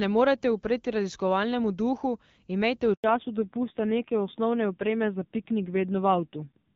ne morete upreti raziskovalnemu duhu, imejte času dopusta nekaj osnovne opreme za piknik vedno v avtu.